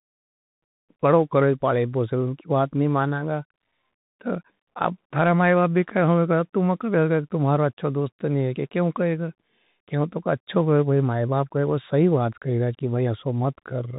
सही वात कहर नाने। तु मारो अच्छो दोस्ट नहीं है, कि